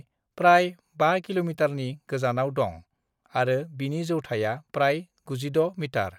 प्राय 5 किल'मितारनि गोजानाव दं आरो बिनि जौथाया प्राय 96 मितार।